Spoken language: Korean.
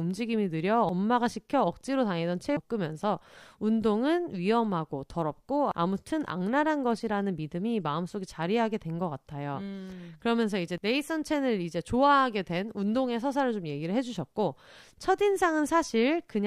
움직임이 느려 엄마가 시켜 억지로 다니던 체육관에서 겪으면서 운동은 위험하고 더럽고 아무튼 악랄한 것이라는 믿음이 마음속에 자리하게 된 것 같아요. 음. 그러면서 이제 네이선 첸을 이제 좋아하게 된 운동의 서사를 좀 얘기를 해주셨고 첫인상은 사실 그냥